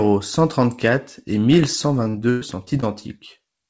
cent trente-quatre et mille cent vingt-deux sont identiques.